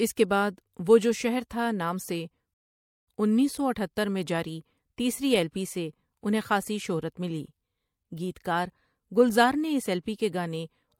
اِس کے بعد وہ جو شہر تھا نام سے انیس سو اتہتر میں جاری تِیسری ایلپی سے اُنہیں خاصی شہرت مِلی گِیتکارگُلزار نے اِس ایلپی کے گانے